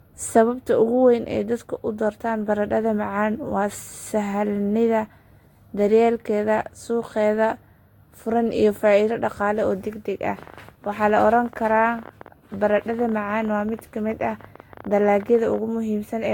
Sababta ugu weyn ee dadka u doortaan baradhada macaan waa sahlanida daryeelkeeda, suuqeeda furan iyo faaido dhaqaale oo degdeg ah. Waxaa la oran karaa baradhada macaan waa mid ka mid ah dalagyada ugu muhiimsan ee